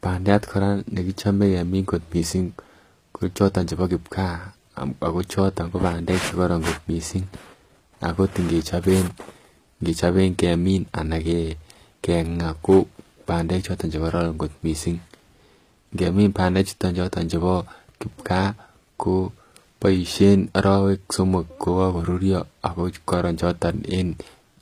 Pandiat Koraa nekichomen kemin kot missing ko choton chebo kipkaa ako choton ko pandek chekoron kot missing akot ingechoben kemin anan kengaa ko pandek choton chekoron kot missing ingemin pandek chuton choton chebo kipkaa ko boishen orowek somok kokokorurio ako korom choton